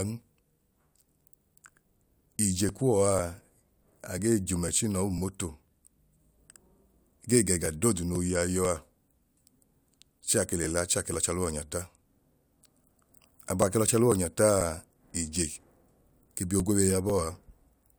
Ije kuwọ aa agee ju machin ọọ umooto gee gẹga doodu noo yọa chẹẹ ake le la chẹẹ ake l'ọchọluwọ nyata, abaa ke l'ọchọluwa nyataaa ije ke biyo gweeye wa bọọa